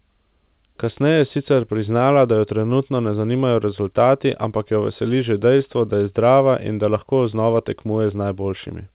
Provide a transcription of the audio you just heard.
Kasneje je sicer priznala, da jo trenutno ne zanimajo rezultati, ampak jo veseli že dejstvo, da je zdrava in da lahko znova tekmuje z najboljšimi.